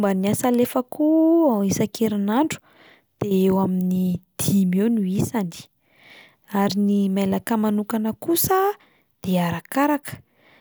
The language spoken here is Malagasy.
ny asa alefako isan-kerinandro de eo amin'ny dimy eo ny isany ary ny mailaka manokana kosa de arakaraka,